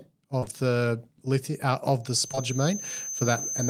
of the lithium uh, of the spodumene for that, and that'll